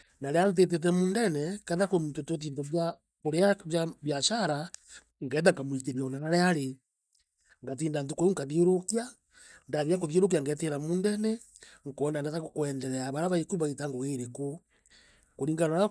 na riria ntiitite muundene, muntu utwititie into bia kuria bia biashara, ngeeta nkamwikiria o naaria ari. Ngatinda ntuku iiu nkathiurunkia, ndathiria kuthiurunkia ngeetira muundene, nkoona natia guukwenderea baria baiku bairita ngugi iriku. Kuringana noorea